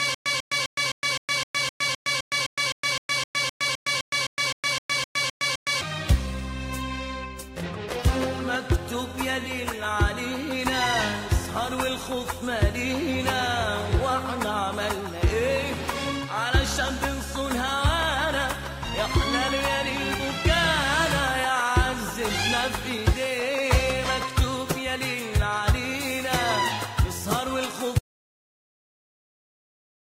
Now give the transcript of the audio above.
دليل علينا السهر والخوف مالينا واحنا عملنا ايه علشان تنصون هوانا يا احلى ليالي بكانا يا عزتنا في ايدينا